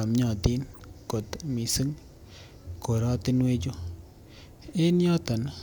yomiotin kot mising korotinwek chu en yoton